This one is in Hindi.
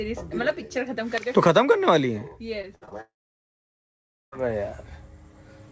सीरीज मतलब पिक्चर खत्म करके तो खत्म करने वाली है यस अबे यार